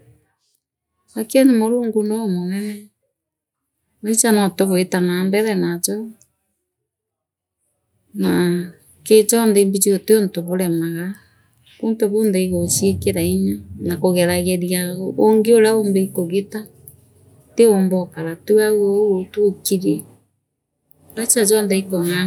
lakini murungu nuumunene maisha noo tugwita naa mbele najo naa kii jonthe imbiji utiuntu buremaa untu bunthe iguchiikira inya naa kugoragoria uungi uria umba kugita tii umba gukara tu au tu ukiri maicha jonthe likung’ang’ana.